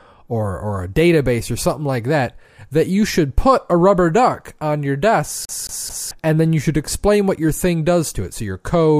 or, or a database or something like that, that you should put a rubber duck on your desk and then you should explain what your thing does to it. So your code